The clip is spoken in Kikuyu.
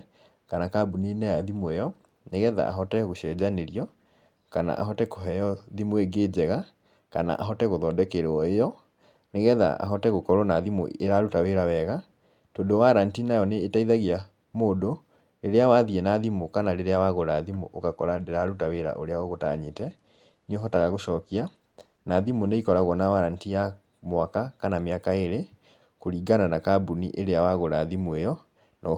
kana kambuni-inĩ ya thimũ ĩyo, nĩgetha ahote gũcenjanĩrio, kana ahote kũhoe thimũ ingĩ njega, kana ahote gũthondekerwo o ĩyo, nĩgetha ahote gũkorwo na thimũ ĩraruta wĩra wega, tondũ warranty nayo nĩ ĩteithagia mũndũ, rĩrĩa wathiĩ na thimũ kana rĩrĩa wagũra thimũ ũgakora ndĩraruta wĩra ũrĩa ũgũtanyĩte, nĩ ũhotaga gũcokia, na thimũ nĩ ikoragwo na warranty ya mwaka, kana mĩaka ĩrĩ, kũringana na kambuni ĩrĩa wagũra thimũ ĩyo, na